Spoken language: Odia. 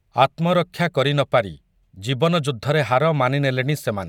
ଆତ୍ମରକ୍ଷା କରି ନ ପାରି, ଜୀବନ ଯୁଦ୍ଧରେ ହାର ମାନି ନେଲେଣି ସେମାନେ